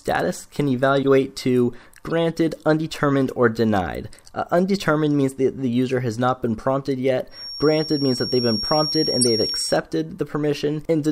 status can evaluate to granted, undetermined, or denied. Uh, undetermined means that the user has not been prompted yet. Granted means that they've been prompted and they've accepted the permission. And